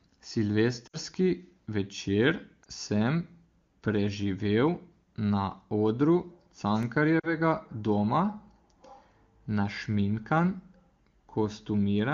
Silvestrski večer sem preživel na odru Cankarjevega doma, našminkan, kostumiran,